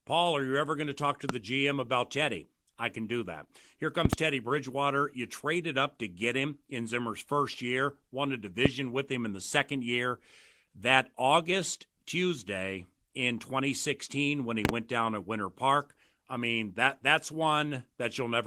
Paul, are you ever going to talk to the GM about Teddy? I can do that. Here comes Teddy Bridgewater. You traded up to get him in Zimmer's first year, won a division with him in the second year. That August Tuesday in 2016 when he went down at Winter Park, I mean, that that's one that you'll never